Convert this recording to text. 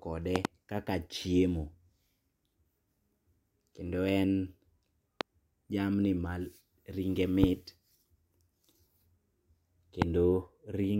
kode kaka chiemo, kendo en jamni maringe mit, kendo ringe